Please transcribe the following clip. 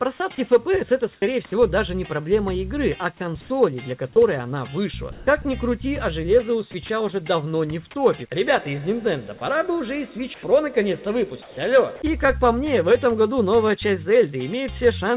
Просадки FPS это, скорее всего, даже не проблема игры, а консоли, для которой она вышла. Как ни крути, а железо у свеча уже давно не в топе. Ребята из Nintendo, пора бы уже и Switch Pro наконец-то выпустить, алло. И как по мне, в этом году новая часть Зельды имеет все шансы